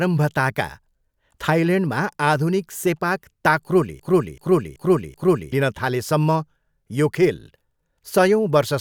प्रारम्भताका थाइल्यान्डमा आधुनिक सेपाक ताक्रोले लिन थालेसम्म यो खेल सयौँ